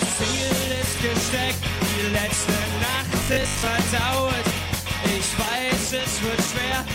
das Ziel ist gesteckt. Die letzte. Nacht ist verdaut. Ich weiß, es wird schwer,